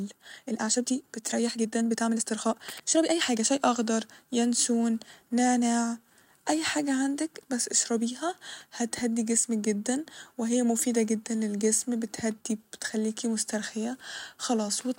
، الأعشاب دي بتريح جدا بتعمل استرخاء اشربي أي حاجة ، شاي أخضر ينسون نعناع أي حاجة عندك بس اشربيها هتهدي جسمك جدا وهي مفيدة جدا للجسم بتهدي بتخليكي مسترخية خلاص ،